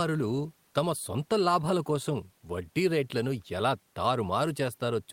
తమ సొంత లాభాల కోసం వడ్డీ రేట్లను ఎలా తారుమారు చేస్తారో